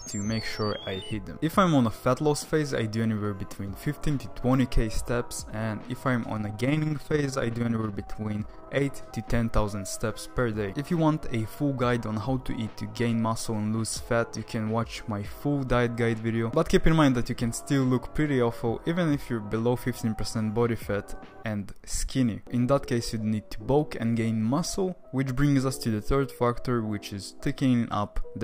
to make sure I hit them. If I'm on a fat loss phase, I do anywhere between 15 to 20k steps and if I'm on a gaining phase, I do anywhere between 8 to 10,000 steps per day. If you want a full guide on how to eat to gain muscle and lose fat, you can watch my full full diet guide video, but keep in mind that you can still look pretty awful even if you're below 15% body fat and skinny. In that case you'd need to bulk and gain muscle, which brings us to the third factor which is thickening up